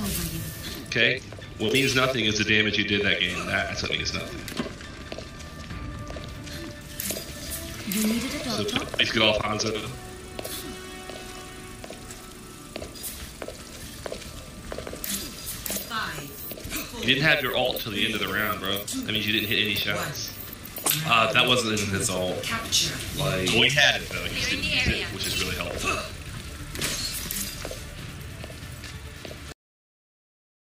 over you. Okay. What means nothing is the damage you did that game. That's what means nothing. You needed a So please get off Hanzo. You didn't have your alt till the end of the round, bro. That means you didn't hit any shots. Uh, that wasn't his alt. Like, well, we had it, though. He just didn't use it, which is